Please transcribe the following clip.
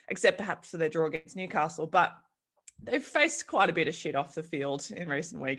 except perhaps for their draw against Newcastle, but they've faced quite a bit of shit off the field in recent weeks